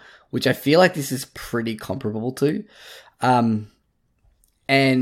which I feel like this is pretty comparable to. Um,